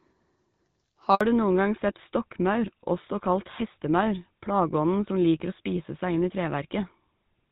Har du noen gang sett stokkmaur, også kalt hestemaur , plageånden som liker å spise seg inn i treverket?